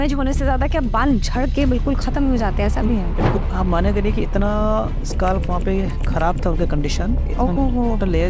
होने से ज्यादा क्या बाल झड़ के बिल्कुल खत्म हो जाते हैं ऐसा भी है आप माने करिए कि इतना स्काल्प वहाँ पे खराब था उनका कंडीशन तो लेयर